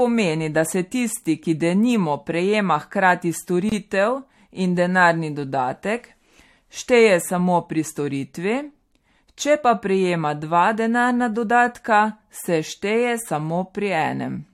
pomeni, da se tisti, ki denimo prejema hkrati storitev in denarni dodatek, šteje samo pri storitvi, če pa prejema dva denarna dodatka, se šteje samo pri enem.